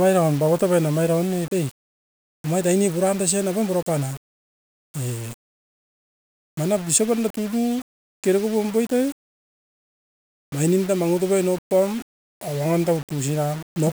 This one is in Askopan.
mairam baba tapai namai raunetae omait aine puranda sen apam moroka na. E manap bisopap na totou teruku pomboito, mainim tam mango topai noupam awandau tusiran